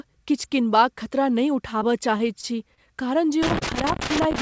किछु कीनबाक खतरा नहि उठाबय चाहैत छी कारण जे ओ खराब खेनाइ बेचैत